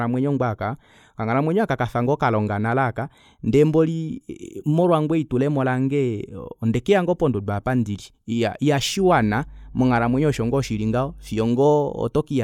okanghalamwenyo ngoo aka okanghalamwenyo aaka kafa ngoo kalonga nale aaka ndeemboli molwa ngoo elitulemo lange ondekeya ngoo pondodo apa ndili iya ihashiwana monghalamwenyo osho ngoo shili ngaho fiyo ngoo otokihanga